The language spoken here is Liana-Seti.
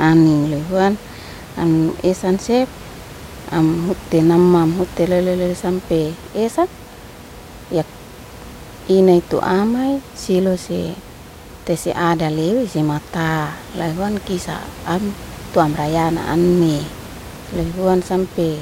anin lehuan am nuesan sef amhut'te namam hut'te le le le le le sampe esan yak inai tu amai silose tese ada lewe semata laihuan kisa am tua amrayan na anni. lehuan sampe